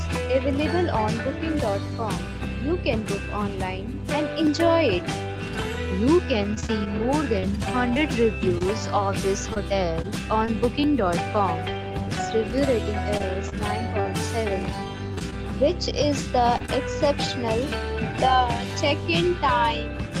available on booking.com. You can book online and enjoy it. You can see more than 100 reviews of this hotel on booking.com. Its review rating is 9 which is the exceptional. The check-in time